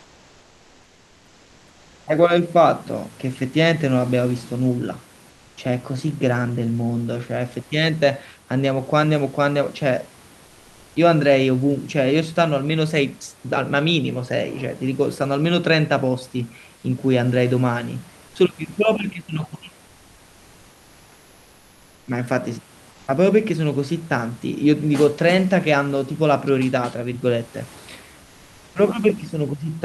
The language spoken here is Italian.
è quello è il fatto che effettivamente non abbiamo visto nulla. Cioè, è così grande il mondo, cioè, effettivamente andiamo qua, andiamo qua, andiamo... Cioè, io andrei ovunque, cioè, io stanno almeno sei, al- ma minimo sei, cioè, ti dico, stanno almeno 30 posti in cui andrei domani. Solo che proprio perché sono... così- Ma infatti, sì. ma proprio perché sono così tanti, io ti dico 30 che hanno tipo la priorità, tra virgolette. Proprio perché sono così